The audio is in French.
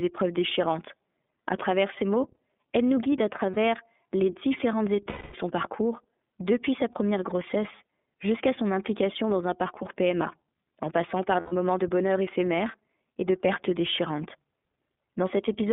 épreuves déchirantes. À travers ses mots, elle nous guide à travers les différentes étapes son parcours, depuis sa première grossesse jusqu'à son implication dans un parcours PMA, en passant par moments de bonheur éphémère et de pertes déchirantes. Dans cet épisode